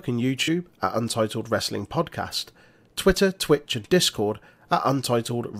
and YouTube at Untitled Wrestling Podcast, Twitter, Twitch, and Discord at Untitled